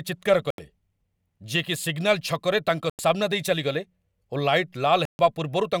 ଚିତ୍କାର କଲେ, ଯିଏ କି ସିଗନାଲ ଛକରେ ତାଙ୍କ ସାମ୍ନା ଦେଇ ଚାଲିଗଲେ ଓ ଲାଇଟ୍ ଲାଲ୍ ହେବା ପୂର୍ବରୁ